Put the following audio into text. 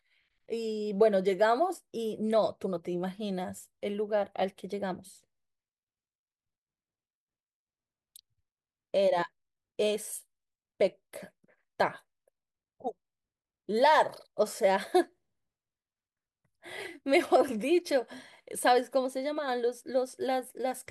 Y bueno, llegamos y no, tú no te imaginas el lugar al que llegamos. Era espectacular. O sea, mejor dicho, ¿sabes cómo se llamaban los, los, las, las